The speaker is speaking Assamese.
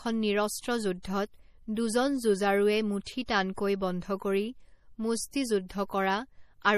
নিৰস্ত্ৰ যুদ্ধত দুজন যুঁজাৰুৱে মুঠি টানকৈ বন্ধ কৰি মুষ্টিযুদ্ধ কৰা